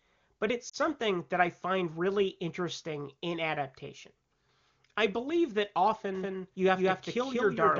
But it's something that I find really interesting in adaptation. I believe that often you have to kill your